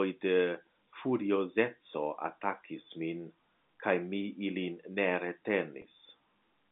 de furiozeco atakis min, kaj mi ilin ne retenis.